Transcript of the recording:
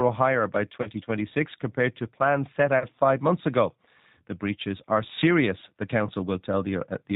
higher by 2026 compared to plans set out five months ago. The breaches are serious, the Council will tell the, uh, the